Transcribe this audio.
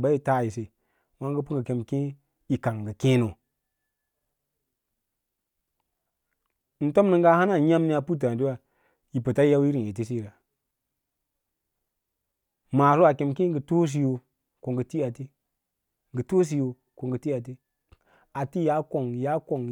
b’a yi las yi se, waãgo pə kem keẽ yi kengga keẽno ən təm nə ngaa hananya’mni a puttǎǎdiva yi pəts yi yau inán ete siyi ra maaso a kem keẽ ngə too siyoo ko ngə tí ate ngə too siyoo ko ngə ti ate, ate yaa kong, yaa kong,